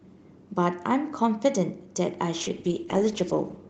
but I'm confident that I should be eligible